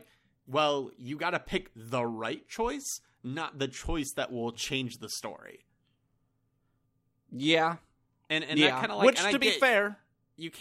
well, you got to pick the right choice, not the choice that will change the story. Yeah, and and yeah. that kind of like, which to be get, fair, you